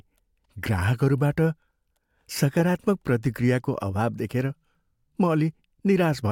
ग्राहकहरूबाट सकारात्मक प्रतिक्रियाको अभाव देखेर म अलि निराश